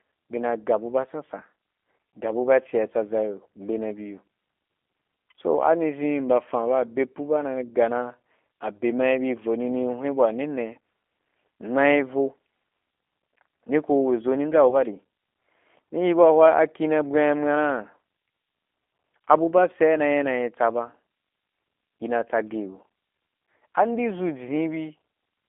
bena gabu ba sansan, gabu ba ci wari tsaʒa yo gbena biyo so ani ʒhen mbyan ba abe pu banal ga dan abe ma be vonni ni hwen bua ne ne m nai vo ni ko weʒoh ni mbya abu baari ni yi bua hwa akhi nai bwain mwamwa na? Abu baa fyea dan i tsa ba ina tsage gu andi dʒu jinni bi.